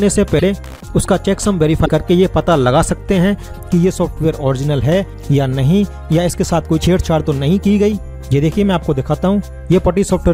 से पहले उसका चेकसम वेरीफाई करके ये पता लगा सकते हैं कि ये सॉफ्टवेयर ओरिजिनल है या नहीं या इसके साथ कोई छेड़छाड़ तो नहीं की गई ये देखिए मैं आपको दिखाता हूँ ये पटी सॉफ्टवेयर